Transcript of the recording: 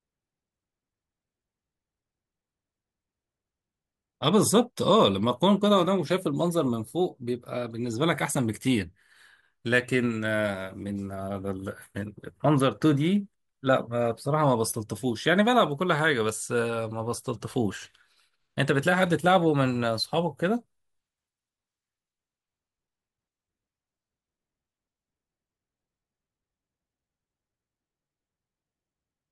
اه بالظبط اه لما تكون القطعه قدامك وشايف المنظر من فوق بيبقى بالنسبه لك احسن بكتير لكن آه، من على ال- من منظر 2 دي لا ما- بصراحه ما بستلطفوش يعني بلعب وكل حاجه بس آه، ما بستلطفوش انت بتلاقي حد تلعبه من اصحابك كده